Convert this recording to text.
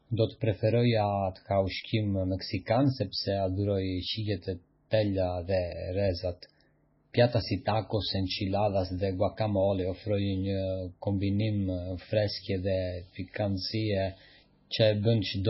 Do të preferoja të ha ushqim meksikan sepse adhuroj shijet e thella dhe erëzat. Pjata si tacos, enchiladas dhe guacamole ofrojnë një kombinim freskie dhe pikantësie që e bën çdo